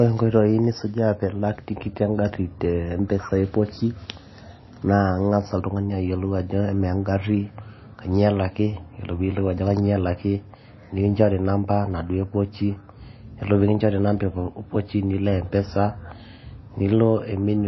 ore inkoitoi nisujaa piilak tikit engarri te mpesa e pochi naa ing'as oltung'ani ayiolou ajo amaa engarri kanyio elaki yiolo piiyiolou ajo kanyio elaki yiolo piiyiolou ajo kanyio elaki nikinchori namba naduo epochi yiolo pikinchori nilo mpesa nilo e menu